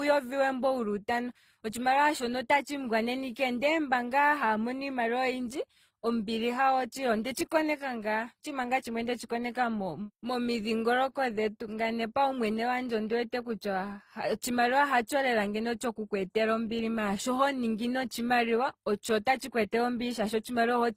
we wuli utano, otshimaliwa shono otahsimu gwanene ike, ndee mba ngaa haya mono iimaliwa oyindji, ombili hawo, ondetshi koneka ngaa, otshiima ngaa tshimwe ndetshi koneka momidhingoloko dhetu, ngaye pungaye mwene ondi wete kutya otshimaliwa hatsho lela tshoku kweetela ombili, maala sho honingi notshimaliwa ostho tatshi kweetele ombili shaashi otshimaliwa oho